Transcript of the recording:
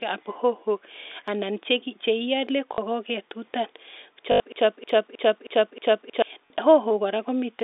hoho anan cheiole kokaketutan. Chop Hoho kora komiten